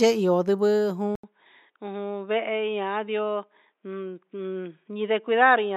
cha iyo ndigui vehe nda io de cuidar